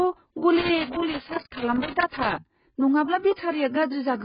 गले गले चार्ज खालामबाय दाथा, नङाब्ला बेटारिया गाज्रि जागोन।